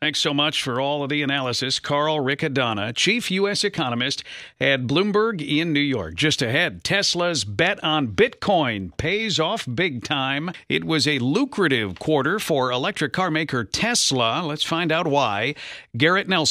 Thanks so much for all of the analysis. Carl Riccadonna, chief U.S. economist at Bloomberg in New York. Just ahead, Tesla's bet on Bitcoin pays off big time. It was a lucrative quarter for electric car maker Tesla. Let's find out why. Garrett Nelson